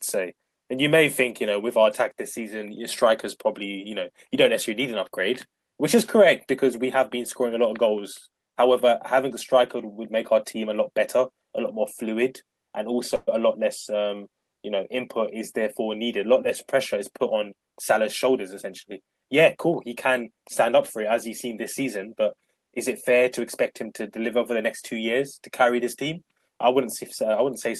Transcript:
say. And you may think, you know, with our attack this season, your striker's probably, you know, you don't necessarily need an upgrade, which is correct because we have been scoring a lot of goals. However, having a striker would make our team a lot better, a lot more fluid, and also a lot less, um, you know, input is therefore needed. A lot less pressure is put on Salah's shoulders, essentially. Yeah, cool. He can stand up for it, as he's seen this season, but is it fair to expect him to deliver for the next two years to carry this team? I wouldn't say so. I wouldn't say